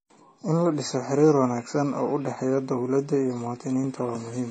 In la dhiso xiriir wanaagsan oo u dhexeeya dowladda iyo muwaadiniinta waa muhiim.